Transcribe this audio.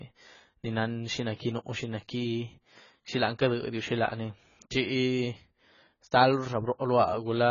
ni nán xinac'gi nuuh, xinac'gi, xilan cadiedy'u, xilanì, chi, ztalrurazha broh lúa, gula